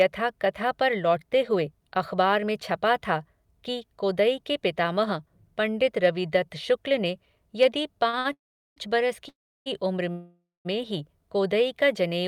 व्यथा कथा पर लौटते हुए, अख़बार में छपा था, कि, कोदई के पितामह, पण्डित रविदत्त शुक्ल ने, यदि पाँच बरस की उम्र में ही, कोदई का जनेऊ